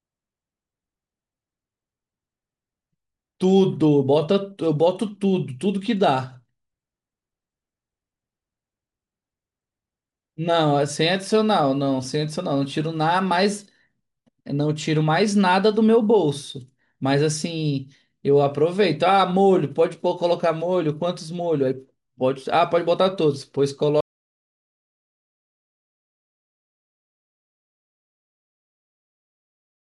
Tudo, bota, eu boto tudo, tudo que dá. Não, é sem adicional, não, sem adicional. Não tiro nada mais, não tiro mais nada do meu bolso. Mas assim, eu aproveito. Ah, molho, pode pôr, colocar molho, quantos molho? Aí pode, ah, pode botar todos. Pois coloque